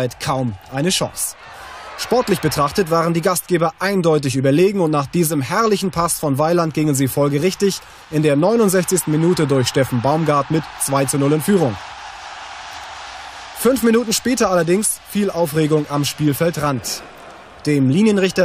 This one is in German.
kaum eine Chance. Sportlich betrachtet waren die Gastgeber eindeutig überlegen und nach diesem herrlichen Pass von Weiland gingen sie folgerichtig in der 69. Minute durch Steffen Baumgart mit 2 zu 0 in Führung. Fünf Minuten später allerdings viel Aufregung am Spielfeldrand. Dem Linienrichter